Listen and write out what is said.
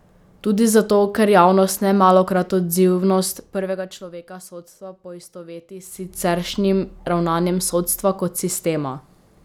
Tudi zato, ker javnost nemalokrat odzivnost prvega človeka sodstva poistoveti s siceršnjim ravnanjem sodstva kot sistema.